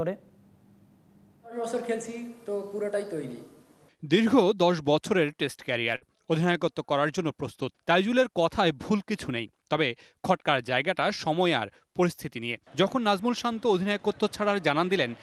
খেলছি তো পুরোটাই তৈরি দীর্ঘ দশ বছরের টেস্ট ক্যারিয়ার অধিনায়কত্ব করার জন্য প্রস্তুত তাইজুলের কথায় ভুল কিছু নেই তবে খটকার জায়গাটা সময় আর পরিস্থিতি নিয়ে যখন নাজমুল শান্ত অধিনায়কত্ব ছাড়ার জানান দিলেন